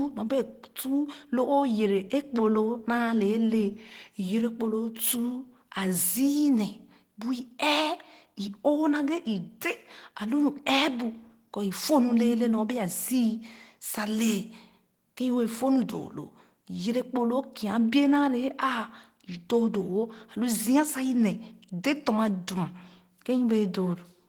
nyɔ bee tuu loo o yere kpor loo naa le alɛ i yɛrɛ kpor loo tuu a zii ine bui ɛɛh o oo naghe i dee a lu nu ɛɛbu kɔ i fo nu lɛɛlɛ nyor bee kɔ a zù sa lɛɛ kèn i wɛɛ fo nu doo lo i yɛrɛ kpor loo kia a bie naa le ee āā i doo doowo a lo zùa sa ine i dēē tonma dumn kèn i bee dooro